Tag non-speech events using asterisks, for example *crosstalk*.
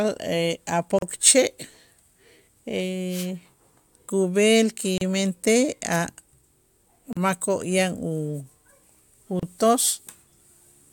*hesitation* a' pokche' *hesitation* kub'el kimentej a' makoo' yan u- utos